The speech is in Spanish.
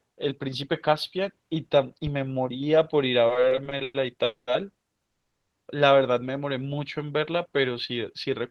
El Príncipe Caspian y, tam- y me moría por ir a vérmela y tal. La verdad me demoré mucho en verla, pero sí, sí